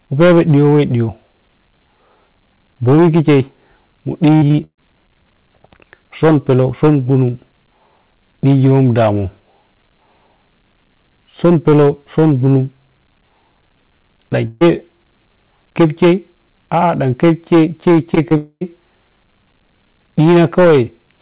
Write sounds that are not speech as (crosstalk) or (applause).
chei ken pebhe diip wehdiyow bomi kerchei ni diji (noise) son pelou son gbunen diji wom damuwa son pekou son gbunun dan chei ke achei ah da nkepchei kepchei kepachei di kawai